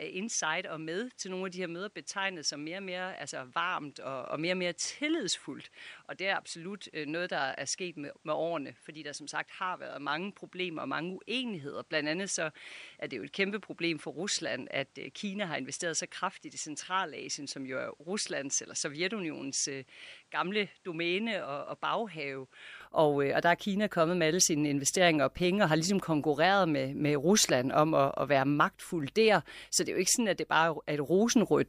inside og med til nogle af de her møder, betegnet som mere og mere altså varmt og, og mere og mere tillidsfuldt. Og det er absolut øh, noget, der er sket med, med årene, fordi der som sagt har været mange problemer og mange uenigheder. Blandt andet så er det jo et kæmpe problem for Rusland, at øh, Kina har investeret så kraftigt i Centralasien, som jo er Ruslands eller Sovjetunionens øh, gamle domæne og, og baghave. Og, øh, og der er Kina kommet med alle sine investeringer og penge og har ligesom ligesom konkurreret med, med Rusland om at, at være magtfuld der. Så det er jo ikke sådan, at det bare er et rosenrødt